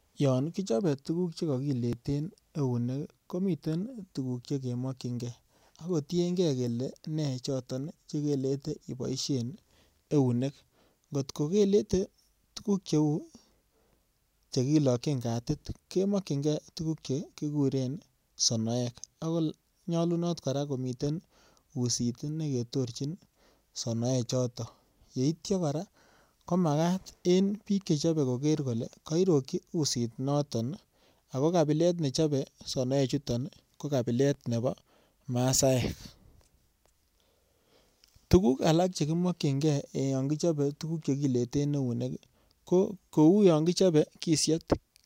Yon ichobe tuguk che kakileten eunek, komiten tuguk che kemokyinge ak kotienge kele nechoto chekelete iboisien eunek. Ngot kokelete tuguk cheu chekilokyin katit, kemokyinge tuguk che kiguren sonoek ak konyalunot kora komiten usit neketorchin sonoe choto. Yeitya kora komagat en biik chechobe koger kole kairokyi usitnoton ago kabilet ne chobe sonoechuton ko kabilet nebo maasaek. Tuguk alak chekimokyinge yon kichobe tuguk che kileten eunek, ko kou yonkichobe kisyet